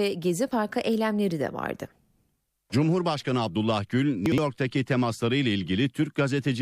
ve Gezi Parkı eylemleri de vardı. Cumhurbaşkanı Abdullah Gül New York'taki temaslarıyla ilgili Türk gazetecileri